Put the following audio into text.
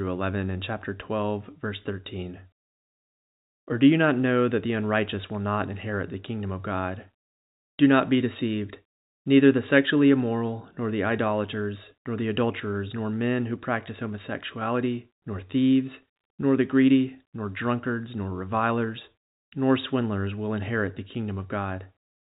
through 11, and chapter 12, verse 13. Or do you not know that the unrighteous will not inherit the kingdom of God? Do not be deceived. Neither the sexually immoral, nor the idolaters, nor the adulterers, nor men who practice homosexuality, nor thieves, nor the greedy, nor drunkards, nor revilers, nor swindlers will inherit the kingdom of God.